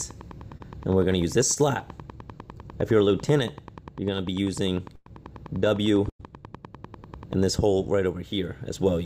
and we're gonna use this slot. If you're a lieutenant, you're gonna be using W and this hole right over here as well. You